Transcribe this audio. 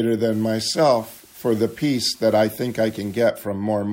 than myself for the peace that I think I can get from more